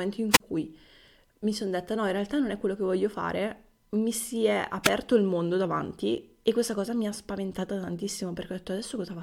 momento in cui mi sono detta no, in realtà non è quello che voglio fare, mi si è aperto il mondo davanti e questa cosa mi ha spaventata tantissimo perché ho detto adesso cosa